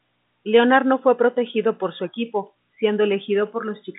Leonard no fue protegido por su equipo, siendo elegido por los